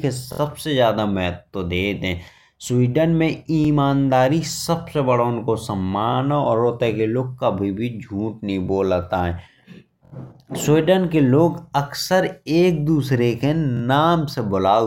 के सबसे ज्यादा महत्व देते हैं। अचानक में ईमानदारी सबसे बड़ा सम्मान आए। उत्ते के लोग कभी भी झूठ नहीं बोलत आए। स्वीडन के लोग अक्सर एक दूसरे को नाम से बुलात